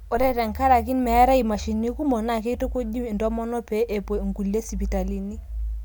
Ero tenkaraki meetai imashinini kumok ,naa keitukuji intomonok pee epuo inkulie sipitalini.